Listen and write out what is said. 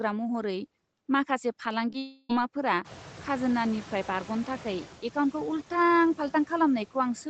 महरै, माखासे फालांगि बिगुमाफोरा खाजोनानिफ्राय बारग'नो थाखाय एकाउन्टखौ उल्थां फाल्थां खालामनायखौ आं